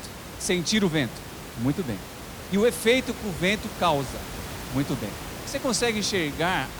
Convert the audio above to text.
Sentir o vento? Muito bem. E o efeito que o vento causa? Muito bem. Você consegue enxergar